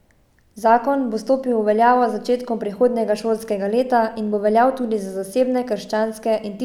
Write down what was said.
Zakon bo stopil v veljavo z začetkom prihodnjega šolskega leta in bo veljal tudi za zasebne, krščanske in